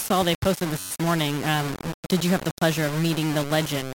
saw they posted this morning. Um, did you have the pleasure of meeting the legend,